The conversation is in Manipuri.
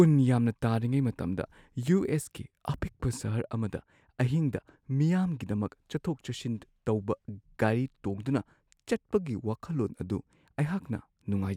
ꯎꯟ ꯌꯥꯝꯅ ꯇꯥꯔꯤꯉꯩ ꯃꯇꯝꯗ ꯌꯨ.ꯑꯦꯁ.ꯀꯤ ꯑꯄꯤꯛꯄ ꯁꯍꯔ ꯑꯃꯗ ꯑꯍꯤꯡꯗ ꯃꯤꯌꯥꯝꯒꯤꯗꯃꯛ ꯆꯠꯊꯣꯛ-ꯆꯠꯁꯤꯟ ꯇꯧꯕ ꯒꯥꯔꯤ ꯇꯣꯡꯗꯨꯅ ꯆꯠꯄꯒꯤ ꯋꯥꯈꯜꯂꯣꯟ ꯑꯗꯨ ꯑꯩꯍꯥꯛꯅ ꯅꯨꯡꯉꯥꯏꯖꯗꯦ꯫